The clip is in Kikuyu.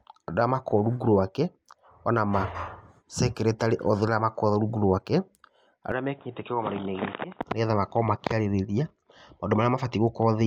andũ arĩa makoragwo rungu rwake ona ma secretary othe arĩa makoragwo rungu rwake, arĩa mekinyĩtie kĩgomano-inĩ gĩkĩ, nĩgetha makorwo makĩarĩrĩria maũndũ marĩa mabatiĩ gũkorwo